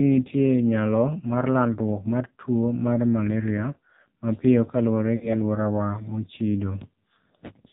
nitie nyalo mar landruok mar tuwo mar malaria mapiyo kaluwore alworawa mochido.